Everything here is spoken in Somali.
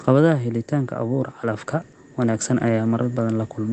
Caqabadaha helitaanka abuur calafka wanaagsan ayaa marar badan la kulma.